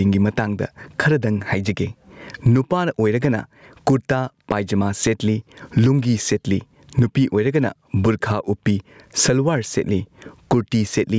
ꯂꯩꯇꯦꯡꯒꯤ ꯃꯇꯥꯡꯗ ꯈꯔꯗꯪ ꯍꯥꯏꯖꯒꯦ ꯅꯨꯄꯥꯅ ꯑꯣꯏꯔꯒꯅ ꯀꯨꯔꯇꯥ ꯄꯩꯖꯃ ꯁꯦꯠꯂꯤ ꯂꯨꯡꯒꯤ ꯁꯦꯠꯂꯤ ꯅꯨꯄꯤ ꯑꯣꯏꯔꯒꯅ ꯕꯨꯔꯈꯥ ꯎꯞꯄꯤ ꯁꯜꯋꯥꯔ ꯁꯦꯠꯂꯤ ꯀꯨꯔꯇꯤ ꯁꯦꯠꯂꯤ